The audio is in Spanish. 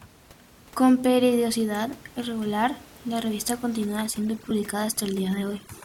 Con periodicidad irregular, la revista continúa siendo publicada hasta el día de hoy.